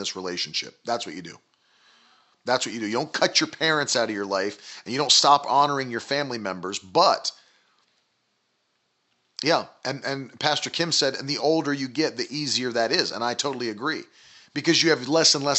this relationship that's what you do that's what you do you don't cut your parents out of your life and you don't stop honoring your family members but yeah, and and Pastor Kim said, and the older you get, the easier that is, and I totally agree, because you have less and less